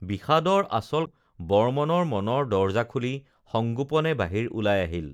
বিষাদৰ আচল বৰ্মনৰ মনৰ দৰজা খুলি সংগোপনে বাহিৰ ওলাই আহিল